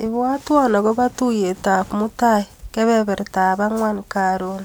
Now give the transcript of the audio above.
Ibwatwa akobo tuiyetap mutai kebebertap ang'wan karon.